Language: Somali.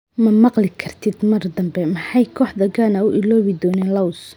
Ma maqli kartid mar dambe Maxay kooxda Ghana u iloobi doonin Luis Suarez?